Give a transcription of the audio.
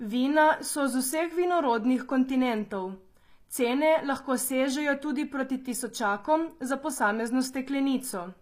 Vina so z vseh vinorodnih kontinentov, cene lahko sežejo tudi proti tisočakom za posamezno steklenico.